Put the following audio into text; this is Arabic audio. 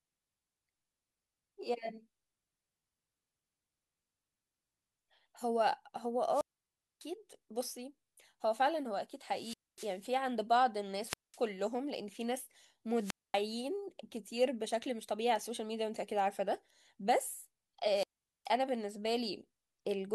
يعني هو هو بصي هو فعلا هو اكيد في عند بعض الناس كلهم لان في ناس مدعيين كتير بشكل مش طبيعي على السوشيال ميديا وانت اكيد عارفه ده بس انا بالنسبه لي الجزء